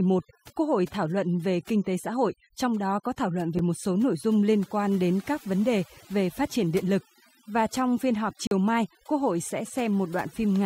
11, Quốc hội thảo luận về kinh tế xã hội, trong đó có thảo luận về một số nội dung liên quan đến các vấn đề về phát triển điện lực. Và trong phiên họp chiều mai, Quốc hội sẽ xem một đoạn phim